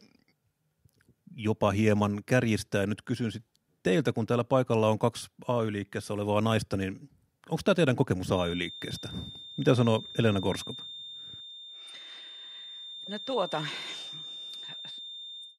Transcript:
jopa hieman kärjistää. Nyt kysyn teiltä, kun täällä paikalla on kaksi AY-liikkeessä olevaa naista, niin Onko tämä teidän kokemus AY-liikkeestä? Mitä sanoo Elena Gorskova? No tuota,